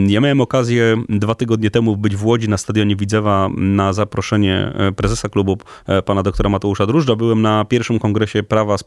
Ja miałem okazję dwa tygodnie temu być w Łodzi na stadionie Widzewa na zaproszenie e, prezesa klubu, e, pana doktora Mateusza Drużdża. Byłem na pierwszym kongresie prawa